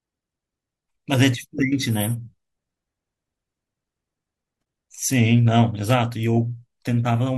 mas é diferente, né? Sim, não, exato. E eu tentava,